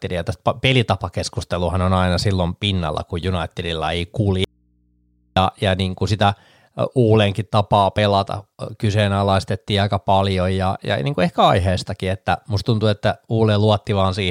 tästä pelitapakeskusteluhan on aina silloin pinnalla, kun Unitedilla ei kulje, ja, ja niin kuin sitä Uuleenkin tapaa pelata kyseenalaistettiin aika paljon, ja, ja niin kuin ehkä aiheestakin, että musta tuntuu, että Uule luotti vaan siihen,